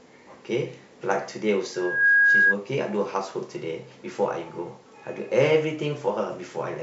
okay like today also she's working I do housework today before I go I do everything for her before I